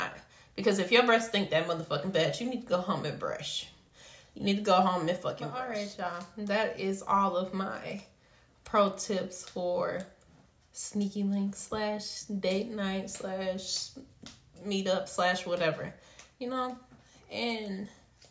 not. Because if your breath stink that motherfucking bad, you need to go home and brush. You need to go home and fucking brush. All right, y'all. That is all of my pro tips for sneaky link slash date night slash meetup slash whatever, you know? And